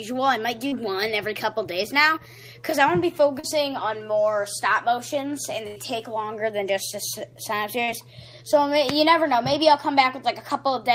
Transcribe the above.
usual. I might do one every couple days now because I want to be focusing on more stop motions, and they take longer than just a sign-up series. So you never know. Maybe I'll come back with like a couple a